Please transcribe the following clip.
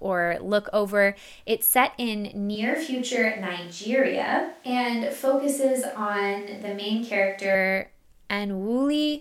or look over. It's set in near future Nigeria and focuses on the main character, and Wuli